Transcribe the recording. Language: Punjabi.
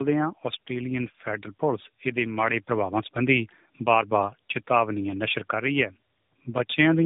ਆ ਆਸਟ੍ਰੇਲੀਅਨ ਫੈਡਰਲ ਪੁਲਿਸ ਇਹਦੇ ਮਾੜੇ ਪ੍ਰਭਾਵਾਂ ਸੰਬੰਧੀ ਬਾਰ-ਬਾਰ ਚੇਤਾਵਨੀਆਂ ਨਸ਼ਰ ਕਰ ਰਹੀ ਹੈ ਬੱਚਿਆਂ